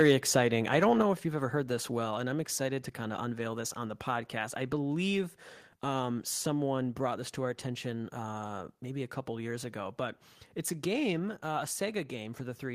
exciting. I don't know if you've ever heard this well, and I'm excited to kind of unveil this on the podcast. I believe um, someone brought this to our attention uh, maybe a couple years ago, but it's a game, uh, a Sega game for the